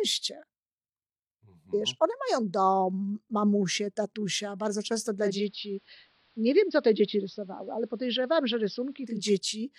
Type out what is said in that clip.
szczęście. Wiesz, mhm. one mają dom, mamusie, tatusia. Bardzo często dla dzieci nie wiem, co te dzieci rysowały, ale podejrzewam, że rysunki tych dzieci